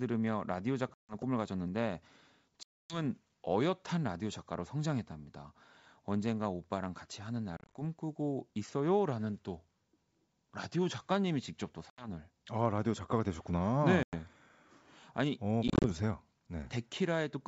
들으며 라디오 작가라는 꿈을 가졌는데 지금은 어엿한 라디오 작가로 성장했답니다. 언젠가 오빠랑 같이 하는 날을 꿈꾸고 있어요라는 또 라디오 작가님이 직접 또 사연을 아 라디오 작가가 되셨구나. 네. 아니 어, 불러주세요. 네. 데키라의 또